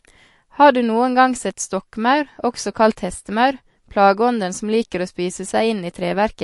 Har du noen gang sett stokkmaur, også kalt hestemaur, plageånden som liker å spise seg inn i treverket?